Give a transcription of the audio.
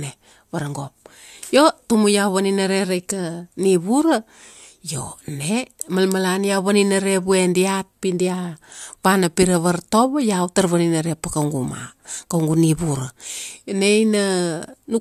varagop. Io tumu iau vaninare raika, nivura, io na, malmalana iau vaninare vue diat, pi dia vana pi ra vartovo, iau tar vaninare pa kaugu ma, kaugu nivura. Io na ina, nuk